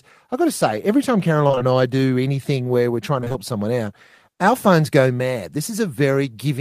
I've got to say, every time Caroline and I do anything where we're trying to help someone out, our phones go mad. This is a very giving